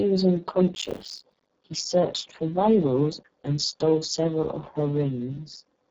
was unconscious, he searched for valuables and stole several of her rings.